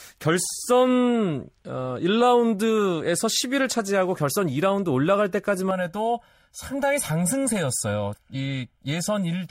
결선 어, 1라운드에서 10위를 차지하고 결선 2라운드 올라갈 때까지만 해도 상당히 상승세였어요. 이 예선